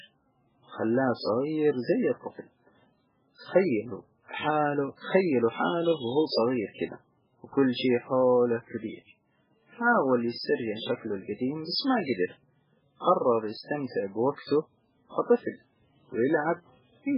وخلاه صغير زي الطفل، تخيلوا حاله-تخيلوا حاله وهو صغير كده وكل شي حوله كبير. حاول يسترجع شكله الجديم بس ما جدر، قرر يستمتع بوقته كطفل ويلعب